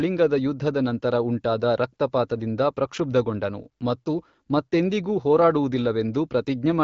ಕಳಿಂಗದ ಯುದ್ಧದ ನಂತರ ಉಂಟಾದ ರಕ್ತಪಾತದಿಂದ ಪ್ರಕ್ಷುಬ್ಧಗೊಂಡನು ಮತ್ತು ಮತ್ತೆಂದಿಗೂ ಹೋರಾಡುವುದಿಲ್ಲವೆಂದು ಪ್ರತಿಜ್ಞೆ